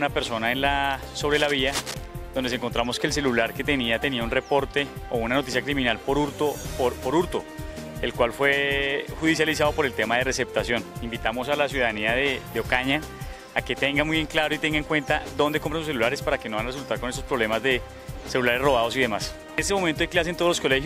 persona sobre la vía, donde encontramos que el celular que tenía tenía un reporte o una noticia criminal por hurto, por, hurto el cual fue judicializado por el tema de receptación. Invitamos a la ciudadanía de Ocaña a que tenga muy en claro y tenga en cuenta dónde compran sus celulares para que no van a resultar con esos problemas de celulares robados y demás. En este momento hay clase en todos los colegios.